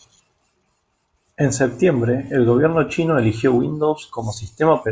En septiembre, el gobierno chino eligió Windows como sistema